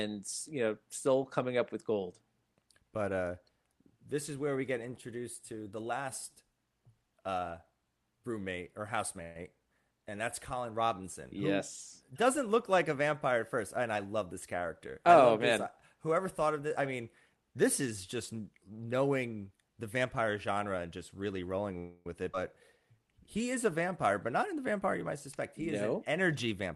and you know still coming up with gold. But uh, this is where we get introduced to the last uh, roommate or housemate, and that's Colin Robinson. Yes, doesn't look like a vampire at first, and I love this character. Oh man, this. Uh, whoever thought of this? I mean, this is just knowing the vampire genre and just really rolling with it. But he is a vampire, but not in the vampire you might suspect. He no. is an energy